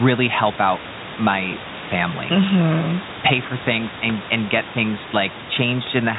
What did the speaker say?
really help out my family mm-hmm pay for things and and get things like changed in the